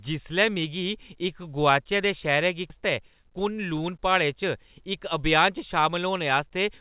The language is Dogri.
जिसलै मिगी इक गोआचै दे शैह्‌रै गी आस्तै कुन-लून प्हाड़ें च इक अभियान च शामल होने आस्तै